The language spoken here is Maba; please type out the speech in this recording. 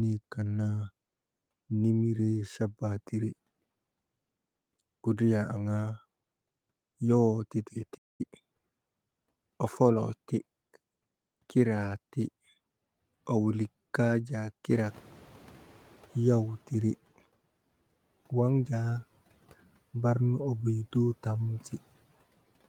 niyek kan naa nimiree chaba tire, kudriyaa anaa yowoo titee ti, ofoloo ti, kiraa ti owolik kaa jaa kirak yaw tiri, waŋ jaa barnu obuytuu tamsi,